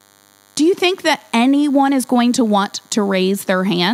Do you think that anyone is going to want to raise their hand?